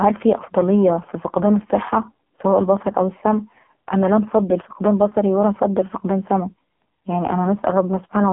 في افضلية ف فقدان الصحة؟ سواء البصر او المسع. انا لا نفضل فقدان سمعي ولا نفضل فقدان بصري. يعني انا نسال ربنا سبحانه